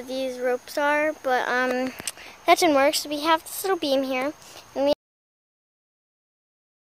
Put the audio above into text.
these ropes are, but um, that didn't work, so we have this little beam here, and we